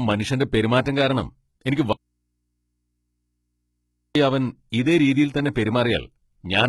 മനുഷ്യന്റെ പെരുമാറ്റം കാരണം എനിക്ക് അവൻ ഇതേ രീതിയിൽത്തന്നെ പെരുമാറിയാൽ ഞാൻ